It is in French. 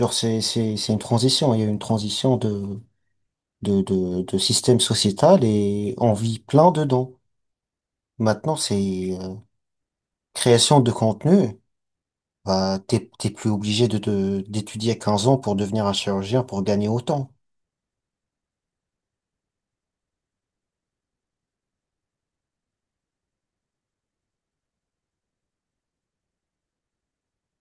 Genre, c'est, c'est, c'est une transition. Il y a eu une transition de, de, de, de système sociétal et on vit plein dedans. Maintenant, c'est euh, création de contenu. Bah, t'es, t'es plus obligé de, de, d'étudier à 15 ans pour devenir un chirurgien pour gagner autant.